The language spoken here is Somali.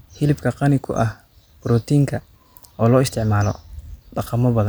Hilibka qani ku ah borotiinka, oo loo isticmaalo dhaqamo badan.